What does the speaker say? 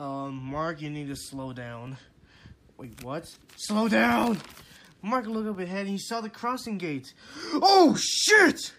Um, Mark, you need to slow down. Wait, what? Slow down! Mark looked up ahead and he saw the crossing gate. Oh, shit!